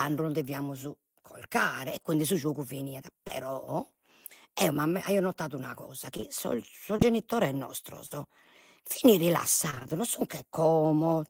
tando nos deviamus corcare, e quindi su giogu finiat, però eo aio notadu una cosa, chi sos sos genitores nostros fin rilassados, no sun che como